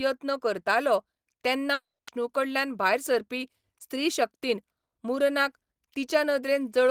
यत्न करतालो तेन्ना विष्णु कडल्यान भायर सरपी स्त्रीशक्तीन मुरनाक तिच्या नदरेन